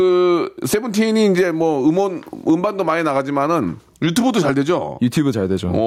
그 세븐틴이 이제 뭐 음원 음반도 많이 나가지만은 유튜브도 잘 되죠. 유튜브 잘 되죠.